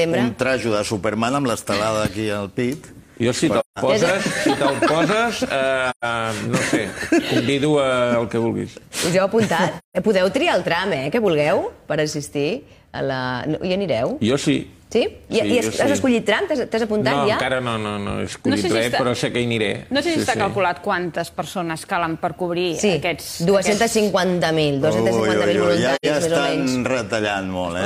trajo de Superman amb l'estelada aquí al pit. Jo, si te'l poses, si te'l poses, eh, no sé, convido el que vulguis. Us heu apuntat? Podeu triar el tram, eh, que vulgueu, per assistir a la... No, hi anireu? Jo sí. Sí? I, sí, i has, has escollit tram? T'has apuntat no, ja? No, encara no, no, no he escollit no sé si res, està... però sé que hi aniré. No sé si sí, està sí. calculat quantes persones calen per cobrir sí. aquests... 250.000, 250.000 voluntaris, ja, ja més o menys. Ja estan retallant molt, eh?